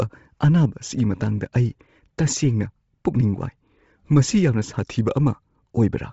ꯑꯅꯥꯕ ꯑꯁꯤꯒꯤ ꯃꯇꯥꯡꯗ ꯑꯩ ꯇꯁꯦꯡꯅ ꯄꯨꯛꯅꯤꯡ ꯋꯥꯏ꯫ ꯃꯁꯤ ꯌꯥꯝꯅ ꯁꯥꯊꯤꯕ ꯑꯃ ꯑꯣꯏꯕ꯭ꯔꯥ?